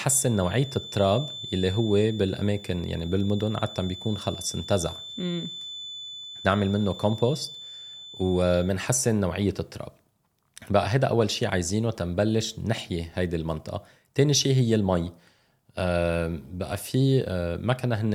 نحسن نوعيه التراب اللي هو بالاماكن يعني بالمدن عاده بيكون خلص انتزع مم. نعمل منه كومبوست ومنحسن نوعيه التراب بقى هذا اول شيء عايزينه تنبلش نحيي هيدي المنطقه تاني شيء هي المي آه، بقى في مكنه هن